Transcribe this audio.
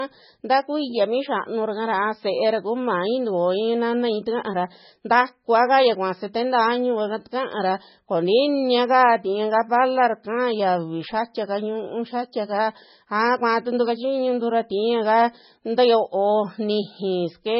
ta kuiya mi xanura kara a seera ku maii tukoia nanai takara ntakuaka ya kua'a setenta año kua kaa takara konti iniaka tiña kaa palara kaa xiavi xiatiaka ñu'u, xiatia kaa a kua tuntu kachintura tiaka ntayoo nixi